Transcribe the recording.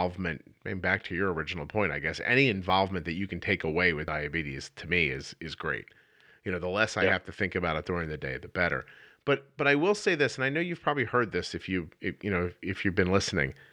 involvement. And back to your original point, I guess any involvement that you can take away with diabetes to me is is great. You know, the less I have to think about it during the day, the better. But but I will say this, and I know you've probably heard this if you if, you know if you've been listening.